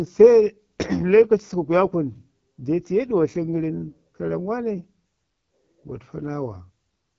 se lokaci sukwəkwyaa kun de tiye ɗuwatlən gəri nən, ka rami "waane, wo təfa naawa,